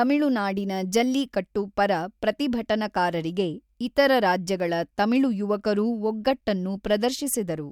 ತಮಿಳುನಾಡಿನ ಜಲ್ಲಿಕಟ್ಟು ಪರ ಪ್ರತಿಭಟನಾಕಾರರಿಗೆ ಇತರ ರಾಜ್ಯಗಳ ತಮಿಳು ಯುವಕರೂ ಒಗ್ಗಟ್ಟನ್ನು ಪ್ರದರ್ಶಿಸಿದರು.